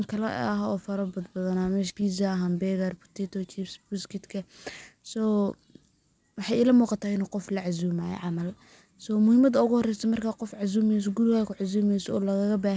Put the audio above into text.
kalaeh oo fara badhan an meshan pizza, hambuger, tito chips, biscuitka, so waxay ila muqatah ina qof lacuzamayo camal, so muhimada uguhoreyso marka qof cazumeyso, guriga kucazumeyso oo lagalabahanyahay